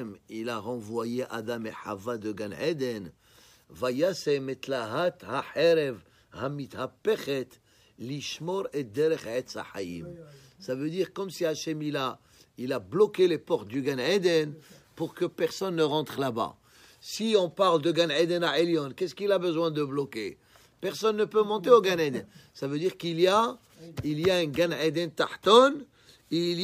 il a renvoyé Adam et Hava de Gan Eden, lishmor et derech etz Ça veut dire comme si Hachem, il a, bloqué les portes du Gan Eden pour que personne ne rentre là-bas. Si on parle de Gan Eden à Elion, qu'est-ce qu'il a besoin de bloquer Personne ne peut monter au Gan Eden. Ça veut dire qu'il y a, il y a un Gan Eden Tahton il